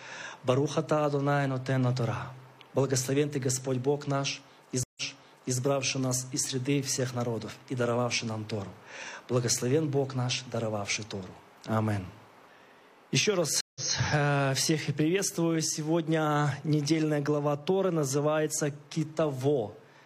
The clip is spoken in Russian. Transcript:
Барухата Адонай Нотена Тора. Благословен Ты, Господь Бог наш, избравший нас из среды всех народов и даровавший нам Тору. Благословен Бог наш, даровавший Тору. Аминь. Еще раз э, всех приветствую. Сегодня недельная глава Торы называется «Китово»,